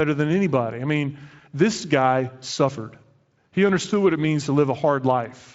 better than anybody. I mean, this guy suffered. He understood what it means to live a hard life